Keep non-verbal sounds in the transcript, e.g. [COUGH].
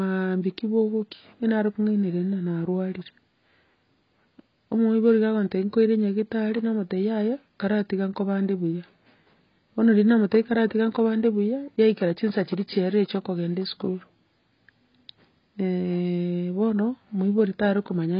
maambia kibogokia, e nare kong'ainereria buna narwarire, omoibori gakontebia nkoire nyagetari, namotebia yaya, karatiga nkobande buya. Bono riria namotebirie kara tiga nkobande buya, yaikera chinsa chiaerire chia okogenda esukuru. [HESITATION] bono moiboro tare komanya